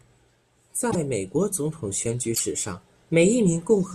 在美国总统选举史上每一名共和